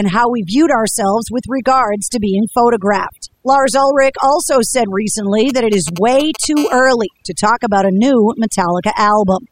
how we viewed ourselves with regards to being photographed. Lars Ulrich also said recently that it is way too early to talk about a new Metallica album.